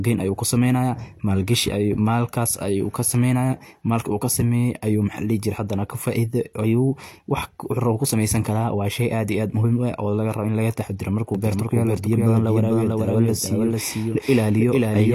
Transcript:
geen ayu kusameynaya malkas ayu kasameynaya ayu hadana ayu waxu rawa kusamesan karaa in laga taxadaro marki lawarawiyo oo ilaliyo.